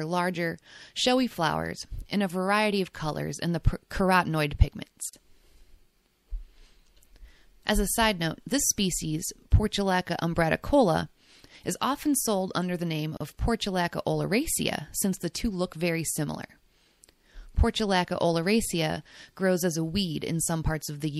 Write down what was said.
larger, showy flowers in a variety of colors and the carotenoid pigments. As a side note, this species, Portulaca umbraticola, is often sold under the name of Portulaca oleracea since the two look very similar. Portulaca oleracea grows as a weed in some parts of the